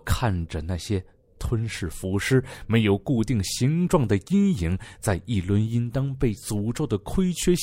看着那些吞噬腐尸、没有固定形状的阴影，在一轮应当被诅咒的亏缺